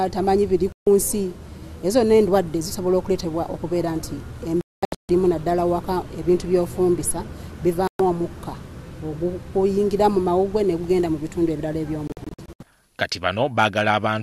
tamanyi biri nsi ezo nendwadde zisobola okuletebwa okubeera nti embeera gyolimu naddala waka ebintu byofumbisa bivaamu omukka ogukuyingira mu mawugwe negugenda mu bitundu ebirala ebyomubiri kati bano baagala abantu